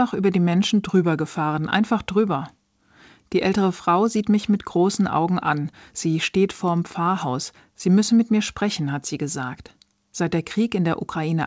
über die Menschen drüber gefahren, einfach drüber. Die ältere Frau sieht mich mit großen Augen an. Sie steht vorm Pfarrhaus. Sie müsse mit mir sprechen, hat sie gesagt. Seit der Krieg in der Ukraine